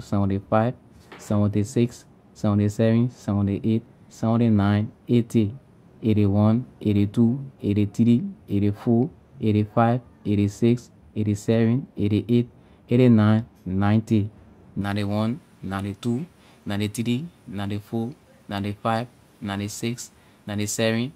seventy-five, seventy-six, seventy-seven, seventy-eight, seventy-nine, eighty, eighty-one, eighty-two, eighty-three eighty-four eighty-five eighty-six eighty-seven eighty-eight eighty-nine, ninety, ninety-one, ninety-two, ninety-three, ninety-four, ninety-five, ninety-six, ninety-seven,